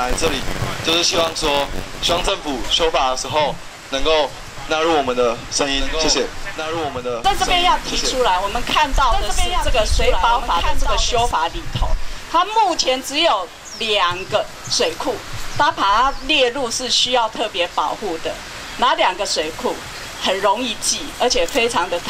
来这里，就是希望说，希望政府修法的时候能够纳入我们的声音。谢谢。在这边要提出来，我们看到的是这个水保法的这个修法里头，它目前只有两个水库，它把它列入是需要特别保护的。哪两个水库很容易记，而且非常的